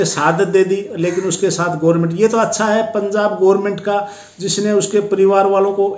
शहादत दे दी लेकिन उसके साथ गवर्नमेंट ये तो अच्छा है पंजाब गवर्नमेंट का जिसने उसके परिवार वालों को